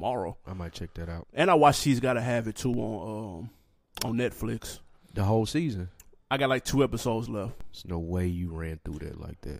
tomorrow. I might check that out. And I watched she's got to have it too on um, on Netflix. The whole season. I got like two episodes left. There's no way you ran through that like that.